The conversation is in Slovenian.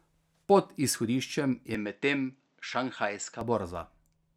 Pod izhodiščem je medtem šanghajska borza.